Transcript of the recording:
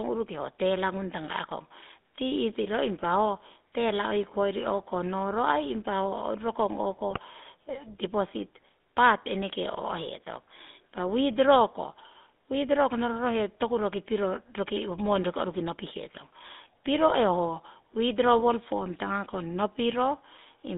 uruki ho teller ngung tanga'kong. Tii itiro impa ho teller oiku impa hoyori o'ko noro aii impa ho rokong o'ko diposit butt eneke o'hetong. Impa witdro ko witdro ko nororoheko toku roki piro roki moni roki oruki nopihetong. Piro ho witrowol pom tangakong nopiro